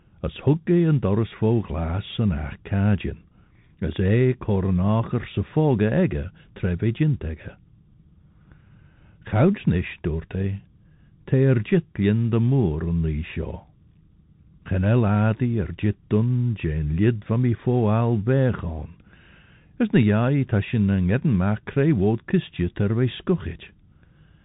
as thuggé an doras fó glas san ach cáin, gus é cho an áchar sa fóga aige trevéidirteige. Chaudnis dúirt é, té ar jitlíonn de mór an ní seo. Geneladi ar jitun gén lid van mi fóáil béán. Is na jaí tá sin an gedanach réhód kistje ar bhéh scochiid.